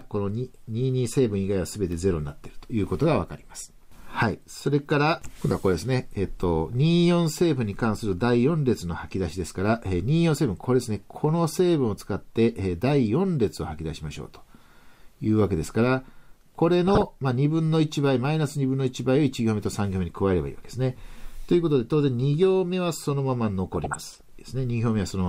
この22成分以外は全て0になっているということがわかります。はい。それから、今度はこれですね。えっと、24成分に関する第4列の吐き出しですから、えー、24成分、これですね。この成分を使って、えー、第4列を吐き出しましょうというわけですから、これの、まあ、2分の1倍、マイナス2分の1倍を1行目と3行目に加えればいいわけですね。ということで、当然2行目はそのまま残ります。ですね。2行目はそのま